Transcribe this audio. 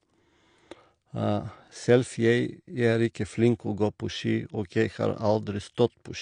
Selv, jeg jeg er ikke flink å gå på ski, og jeg har aldri stått på